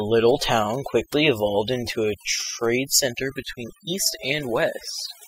little town quickly evolved into a trade center between east and west.